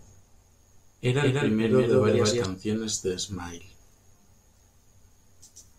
Era el primero de varias canciones de "Smile".